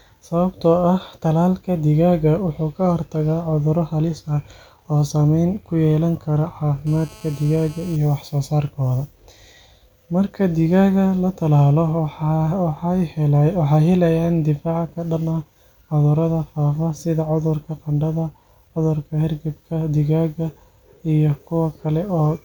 sababtoo ah tallaalka digaagga wuxuu ka hortagaa cuduro halis ah oo saameyn ku yeelan kara caafimaadka digaagga iyo wax soo saarkooda. Marka digaagga la tallaalo, waxay helayaan difaac ka dhan ah cudurada faafa sida cudurka qandhada, cudurka hargabka digaagga, iyo kuwo kale oo